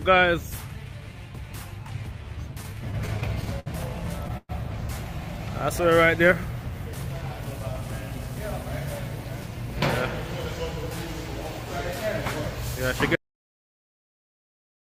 guys That's it right there. Yeah, she getting